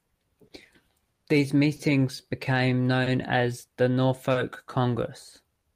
These meetings became known as the Norfolk Congress.